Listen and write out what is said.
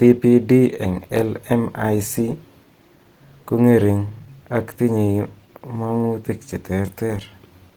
TPD eng LMICs ko ng'ering ak tinyei mang'utik che terter